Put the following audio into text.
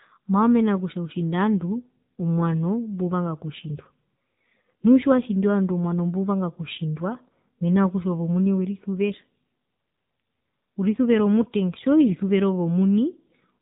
mara omena kutja utjinda ovandu owano mbuvanga okutjindwa nu tjiwatjindi ovandu owano mbuvanga okutjindwa mena rokutja ove omuni werisuvera urisuvera omutenga tjiwerisuvere ove omuni